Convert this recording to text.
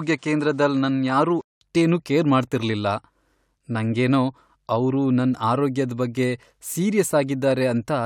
ಕೇಂದ್ರದಲ್ ನನ್ ಯಾರು ಅಷ್ಟೇನು ಕೇರ್ ಮಾಡ್ತಿರ್ಲಿಲ್ಲ ನಂಗೇನೋ ಅವ್ರು ನನ್ ಆರೋಗ್ಯದ್ ಬಗ್ಗೆ ಸೀರಿಯಸ್ ಆಗಿದ್ದಾರೆ ಅಂತ